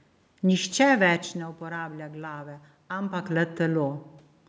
Nihče več ne uporablja glave, ampak le telo.